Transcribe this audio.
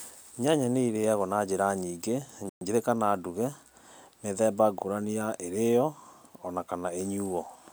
nyanya nĩ ĩrĩagũo na njĩra nyĩngĩ, njĩthĩ kana ndũge, mĩthemba ngũranĩ ya ĩrĩo onakana ĩnyũo